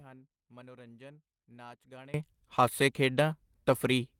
ਹਨ, ਮਨੋਰੰਜਨ, ਨਾਚ-ਗਾਣੇ, ਹਾਸੇ-ਖੇਡਾਂ, ਤਫਰੀਹ.